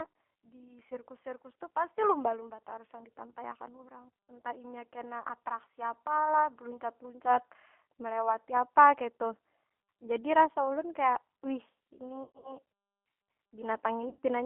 di sirkus- sirkus tu pasti lumba- lumba tarus yang ditampaiakan urang. Entah inya kena atraksi apalah, beluncat- luncat melewati apa? Kaytu. Jadi rasa ulun kaya, wih ni binatang ini pinanya